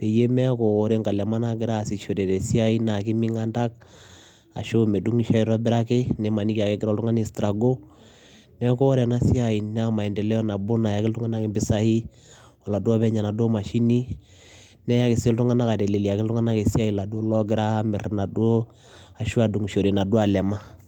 peyie meeku ore nkalema naagira aasishore te siai naake eming'antak ashu medung'isho aitobiraki nimaniki ake agira oltung'ani aistruggle. Neeku ore ena siai naa maendeleo nabo nayakii iltung'anak impisai oladuo openy enaduo mashini, neyaki sii iltung'anak aiteleleaki iltung'anak esiai iladuo loogira aamir inaduo ashu aadung'ishore inaduo alema.